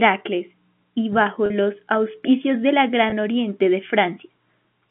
Heracles y bajo los auspicios del Gran Oriente de Francia.